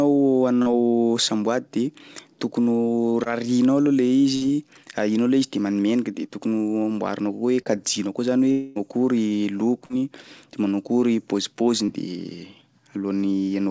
anao hanao samboady de tokony ho rarianao aloha le izy, rarianao le izy de manome endrika de tokony ho amboarinao kokoa hoe kajianao koa zany hoe akory lokony de manao akory paozipaoziny de alohan'ny